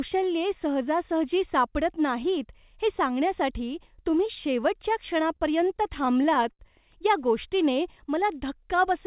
कौशल्ये सहजासहजी सापडत नाहीत हे सांगण्यासाठी तुम्ही शेवटच्या क्षणापर्यंत थांबलात, या गोष्टीने मला धक्का बसला